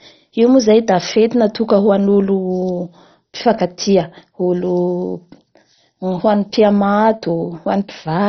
io moa zay da fety natoka hoan'ny olo mifankatia olo-hokan'ny mpamato, hokan'ny mpivady